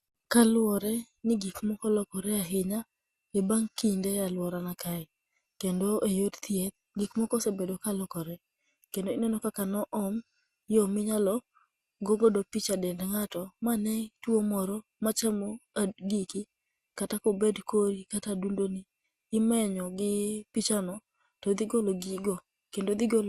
Kaluwore ni gik moko lokore ahinya e ban' kinde e alworana kae, kendo e bang' kinde e alworana kae. Kendo e yor thieth, gik moko osebedo ka lokore. Kendo ineno kaka no om yo minyalo go godo picha dend ng'ato, ma ne tuo moro ma chamo giki kata kobet kori kata adundo ni. Imenyo gi picha no to dhi golo gigo kendo dhi golo